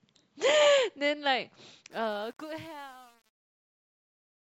then like uh good health uh what